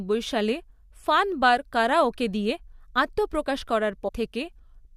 সালে fun bar karaoke দিয়ে আত্মপ্রকাশ করার থেকে